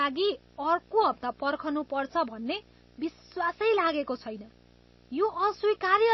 लागि अर्को हप्ता पर्खनु पर्छ भन्ने विश्वासै लागेको छैन। यो अस्वीकार्य